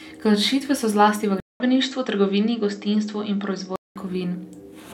Kršitve so zlasti v gradbeništvu, trgovini, gostinstvu in proizvodnji kovin.